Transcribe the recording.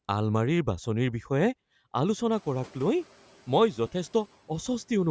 আলমাৰীৰ বাছনিৰ বিষয়ে আলোচনা কৰাক লৈ মই যথেষ্ট অস্বস্তি